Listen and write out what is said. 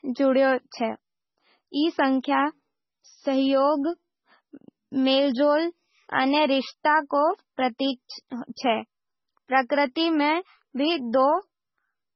जोड़ा जावे। ई संख्या सहयोग, मेलजोल अने रिश्ते रो प्रतीक होवे। प्रकृति में भी दो